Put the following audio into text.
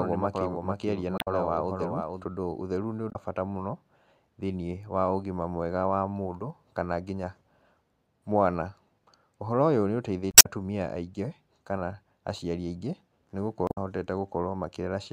nĩ makoragwo makĩaria ũhoro wa ũtheru, tondũ ũtheru nĩ bata mũno thĩiniĩ wa ũgima mwega wa mũndũ kana nginya mwana, ũhoro ũyũ nĩ ũteithĩtie atumia aingĩ kana aciari aingĩ, nĩgũkorwo mahotete gũkorwo makĩrera